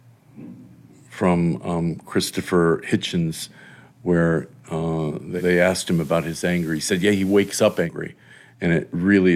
from um, Christopher Hitchens where uh, they asked him about his anger. He said, Yeah, he wakes up angry. And it really